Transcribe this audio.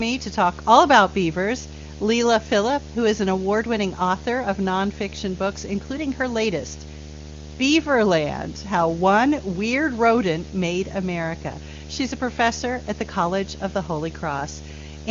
me to talk all about beavers, Leila Philip, who is an award winning author of nonfiction books, including her latest, Beaverland How One Weird Rodent Made America. She's a professor at the College of the Holy Cross.